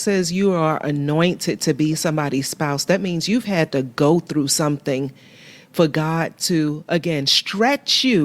says you are anointed to be somebody's spouse, that means you've had to go through something for God to, again, stretch you